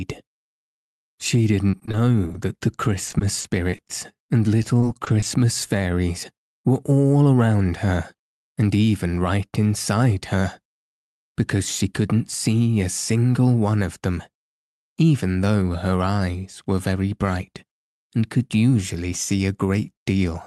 She didn't know that the Christmas spirits and little Christmas fairies were all around her and even right inside her, because she couldn't see a single one of them even though her eyes were very bright and could usually see a great deal.